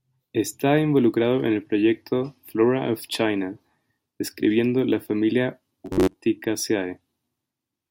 Está involucrado en el proyecto ""Flora of China"", describiendo la familia Urticaceae.